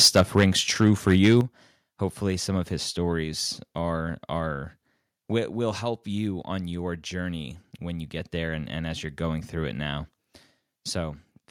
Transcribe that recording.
stuff rings true for you. Hopefully some of his stories are, are, will help you on your journey when you get there and, and as you're going through it now. So